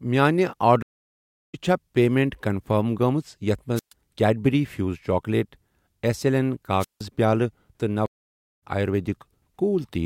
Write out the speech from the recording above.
میانہِ آرڈرُٕ چھا payment confirm گٔمٕژ یتھ مَنٛز Cadbury Fuse chocolate S L N کاکذ پیٛالہٕ تہٕ نورتنہ آیُرویدِک کوٗل تیٖل